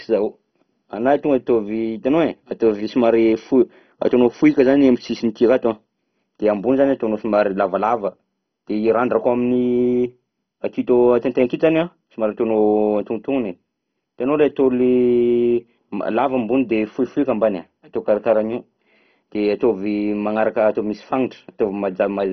lesy zaho io. Anahy tonga de ataovy hitanao ein, ataovy somary fohy ataonao fohika zany am'sisiny ty akato de ambony zany ataonao somary lavalava de i randrako amin'ny aketo antaintay aketo zany a somary ataonao antonontonony, hitanao le atao le m- lava ambony de fohifohika ambany a? Atao karakarahan'io, de ataovy magnaraka ataovy misy fagnotra, ataovy maja- ma-